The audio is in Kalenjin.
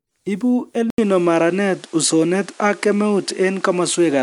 Ibu EL Nino maranet ,usonet ak kemeut eng kimaswek